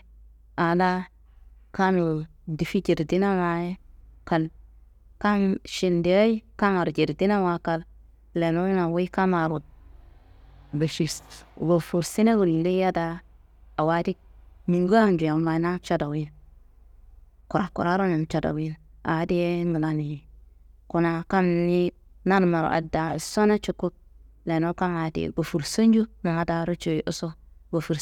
aa laa kammi difi jirdina wayi kal, kam šendeyayi kammaro jerdinawa kal, lenunna wuyi kammaro gofursine gullia daa awo adi nungaa nju yam laa namco doyin, kurakuraro namca doyin aa diye ngla ni. Kuna kam niyi nanummaro addaa sono cuku lenuwu kam adi gofurso nju numa daaro cuyi isu